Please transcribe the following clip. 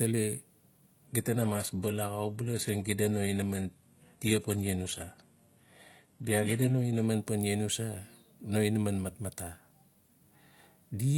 tali, gita na mas bal axau bula siin xida no inaman tia pan lenusa. Bia xida no inaman pan ienusa. no inaman matmata. Di